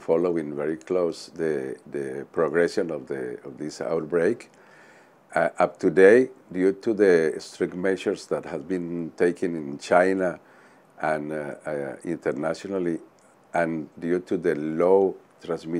following very close the, the progression of, the, of this outbreak. Uh, up to date, due to the strict measures that have been taken in China and uh, uh, internationally, and due to the low